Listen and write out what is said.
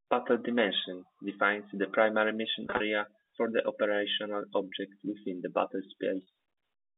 "Battle dimension" defines the primary mission area for the operational object within the battlespace.